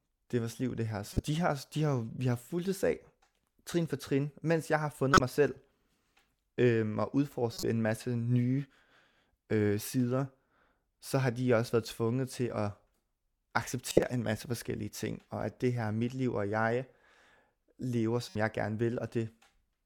det er vores liv, det her. Så de har, de har, vi har fulgt det af, trin for trin, mens jeg har fundet mig selv øh, og udforsket en masse nye øh, sider, så har de også været tvunget til at acceptere en masse forskellige ting, og at det her er mit liv, og jeg lever, som jeg gerne vil, og det